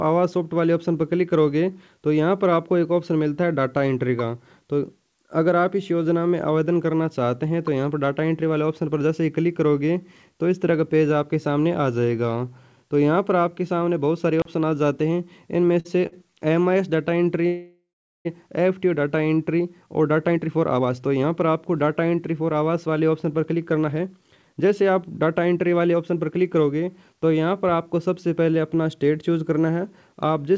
आवाज़ सॉफ्ट वाले ऑप्शन पर क्लिक करोगे तो यहाँ पर आपको एक ऑप्शन मिलता है डाटा एंट्री का तो अगर आप इस योजना में आवेदन करना चाहते हैं तो यहाँ पर डाटा एंट्री वाले ऑप्शन पर जैसे ही क्लिक करोगे तो इस तरह का पेज आपके सामने आ जाएगा तो यहाँ पर आपके सामने बहुत सारे ऑप्शन आ जाते हैं इनमें से M I S data entry F T O data entry और डाटा एंट्री फॉर आवास तो यहाँ पर आपको डाटा एंट्री फॉर आवास वाले ऑप्शन पर क्लिक करना है जैसे आप डाटा एंट्री वाले ऑप्शन पर क्लिक करोगे तो यहाँ पर आपको सबसे पहले अपना स्टेट चूज़ करना है आप जिस